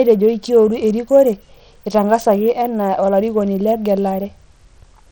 netejoki kioru erikori itangasaki enaa olarikoni legelare